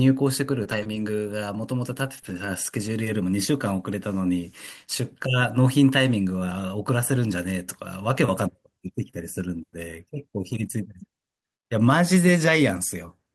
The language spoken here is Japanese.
入稿してくるタイミングがもともと立ててたスケジュールよりも2週間遅れたのに、出荷、納品タイミングは遅らせるんじゃねえとか、わけわかんないこと言ってきたりするんで、結構ひりついてる。いや、マジでジャイアンスよ。